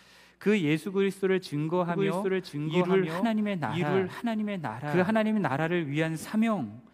그 예수 그리스도를 증거하며 이룰 하나님의 나라, 그 하나님의 나라를 위한 사명,